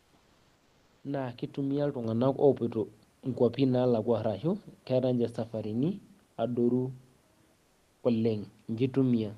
naa kitumia iltunganak opoito nkwapi nalakwa arashu keeta ninche safaritin adoru oleng , ninche itumia.